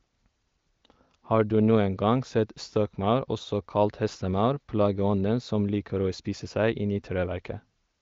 Har du noen gang sett stokkmaur, også kalt hestemaur, plageånden som liker å spise seg inn i treverket?